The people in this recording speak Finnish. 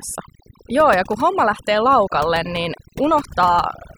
maassa. Joo, ja kun homma lähtee laukalle, niin unohtaa